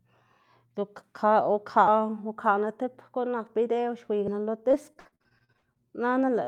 ukaꞌ- ukaꞌnu tib guꞌn nak bídeo xwiyganu lo disk, nana